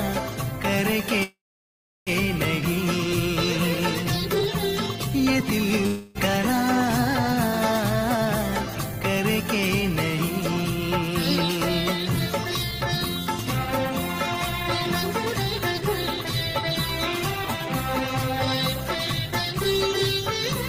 करके नहीं ये दिल